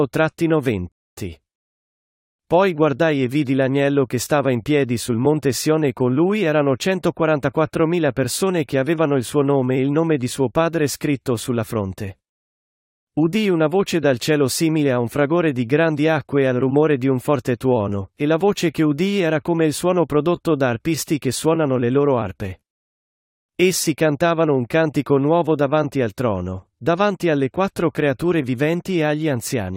1-20 Poi guardai e vidi l'agnello che stava in piedi sul monte Sione e con lui erano 144.000 persone che avevano il suo nome e il nome di suo padre scritto sulla fronte. Udì una voce dal cielo simile a un fragore di grandi acque e al rumore di un forte tuono, e la voce che udì era come il suono prodotto da arpisti che suonano le loro arpe. Essi cantavano un cantico nuovo davanti al trono, davanti alle quattro creature viventi e agli anziani.